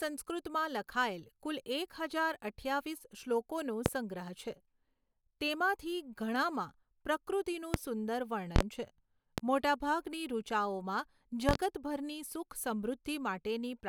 સંસ્કૃતમાં લખાયેલ કુલ એક હજાર અઠ્ઠાવીસ શ્લોકોનો સંગ્રહ છે તેમાંથી ધણામાં પ્રકૃતિનું સુંદર વર્ણન છે. મોટાભાગની ઋચાઓમાં જગતભરની સુખ સમૃદ્ધિ માટેની